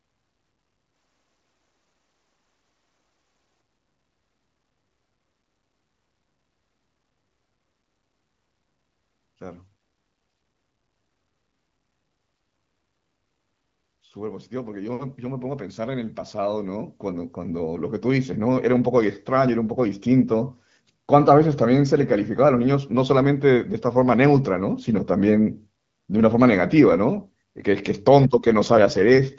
claro. Súper positivo, porque yo, yo me pongo a pensar en el pasado, ¿no? Cuando, cuando lo que tú dices, ¿no? Era un poco extraño, era un poco distinto. ¿Cuántas veces también se le calificaba a los niños, no solamente de esta forma neutra, ¿no? Sino también de una forma negativa, ¿no? Que, es- que es tonto, que no sabe hacer esto,